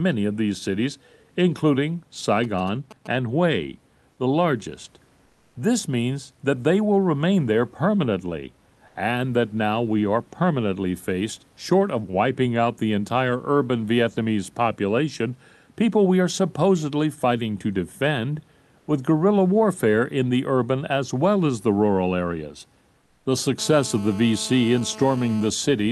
many of these cities, including Saigon and Hue, the largest. This means that they will remain there permanently and that now we are permanently faced, short of wiping out the entire urban Vietnamese population, people we are supposedly fighting to defend, with guerrilla warfare in the urban as well as the rural areas. The success of the VC in storming the cities